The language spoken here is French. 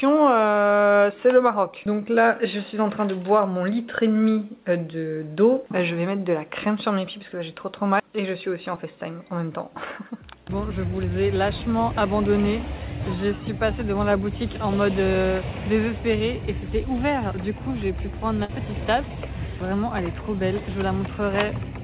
euh, c'est le Maroc. Donc là, je suis en train de boire mon litre et demi euh, de d'eau. Euh, je vais mettre de la crème sur mes pieds parce que là, j'ai trop trop mal. Et je suis aussi en FaceTime en même temps. bon, je vous les ai lâchement abandonnés. Je suis passée devant la boutique en mode désespéré et c'était ouvert. Du coup, j'ai pu prendre ma petite tasse. Vraiment, elle est trop belle. Je vous la montrerai